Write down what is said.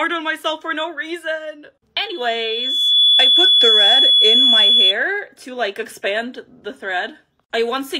hard on myself for no reason. Anyways, I put thread in my hair to like expand the thread. I once